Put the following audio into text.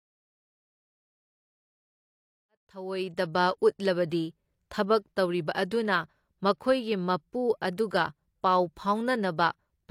ꯀꯔꯤꯒꯨꯝꯕ ꯅꯍꯥꯛꯅ ꯎꯁꯤꯠꯇꯕ ꯅꯠꯇ꯭ꯔꯒ ꯊꯋꯣꯏꯗꯕ ꯎꯠꯂꯕꯗꯤ ꯊꯕꯛ ꯇꯧꯔꯤꯕ ꯑꯗꯨꯅ ꯃꯈꯣꯏꯒꯤ ꯃꯄꯨ ꯑꯗꯨꯒ ꯄꯥꯎ ꯐꯥꯎꯅꯅꯕ